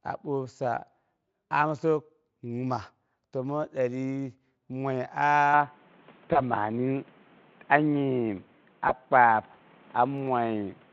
a woobso amsok, ngimas təma dari moi a tamanin. a nyim, kpab, a moi,